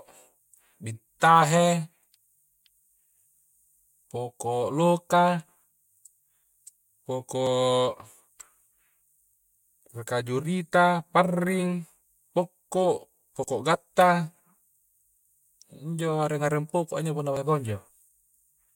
bittahe poko loka poko rikaju rita parring pokko' pokko gatta injo areng-areng poko a injo punna bahasa konjo